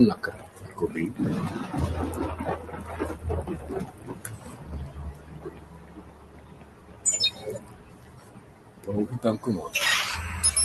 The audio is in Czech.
nakrát, jakoby. Pouhý bankomat.